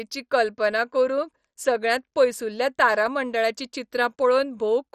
कल्पना करूंक सगळ्यांत पयसुल्ल्या तारामंडळाचीं चित्रां पळोवन भोव